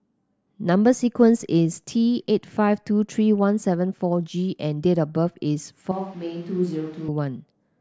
number sequence is T eight five two three one seven four G and date of birth is fourth May two zero two one